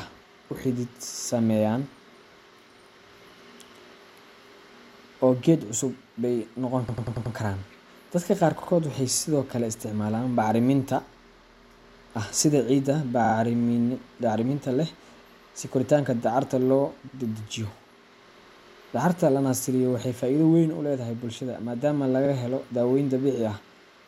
u xidid sameeyaan oo geed cusub bay noqon karaan. Dadka qaarkood waxay sidoo kale isticmaalaan bacriminta dabiiciga ah sida ciidda bacrinimada leh si koritaanka dacarta loo dedejiyo. Dacarta la nasiriyo waxay faa'iido weyn u leedahay bulshada, maadaama laga helo dawooyin dabiici ah